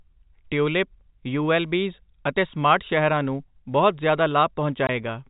Tulip, ਯੂਐੱਲਬੀਜ਼ਅਤੇ smart ਸ਼ਹਿਰਾਂ ਨੂੰ ਬਹੁਤ ਜ਼ਿਆਦਾ ਲਾਭ ਪਹੁੰਚਾਏਗਾ।